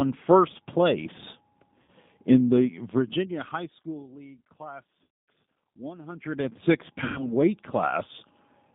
first place in the Virginia High School League Class 6 106 pound weight class.